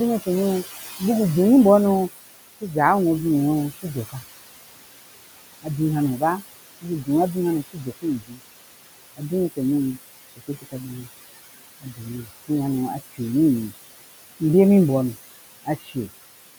ubin eteer yon inbɔɔ ba, amma bik u dug ibɔɔno she jaa inyo shu doka abin hano ba biu u duŋ abin hano shu dɔk usm abin abin ete yon keke cik a duŋ abinrano ashee nime bema imbɔɔno ashe